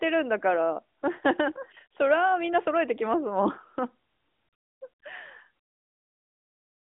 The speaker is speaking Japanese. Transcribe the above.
てるんだから、そりゃみんな揃えてきますもん。